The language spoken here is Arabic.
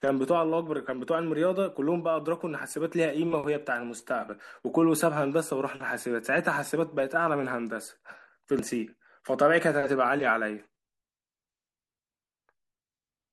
كان بتوع الله أكبر كان بتوع علم رياضة كلهم بقى أدركوا إن حاسبات ليها قيمة وهي بتاع المستقبل وكله ساب هندسة وراح لحاسبات ساعتها حاسبات بقت أعلى من هندسة في ال- التنسيق فطبيعي كانت هتبقى عالية عليا